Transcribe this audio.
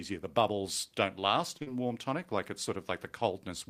easier. The bubbles don't last in warm tonic, like it's sort of like the coldness